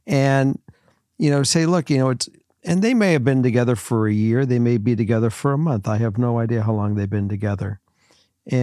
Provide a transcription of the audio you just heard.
And you know, say, "Look, you know, it's and they may have been together for a year, they may be together for a month. I have no idea how long they've been together.